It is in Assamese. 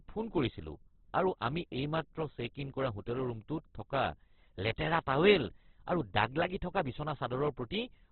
ফোন কৰিছিলো আৰু আমি এইমাত্ৰ চেক-ইন কৰা হোটেল ৰুমটোত থকা লেতেৰা টাৱেল আৰু দাগ লাগি থকা বিচনা চাদৰৰ প্ৰতি